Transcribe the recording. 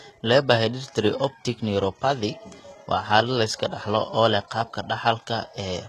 Leber herditary optic neuropathy waa xaalad la iska dhaxlo oo leh qaabka dhaxalka ee